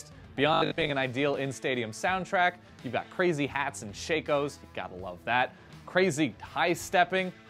Beyond it being an ideal in-stadium soundtrack, you've got crazy hats and shakos, you gotta love that crazy high stepping.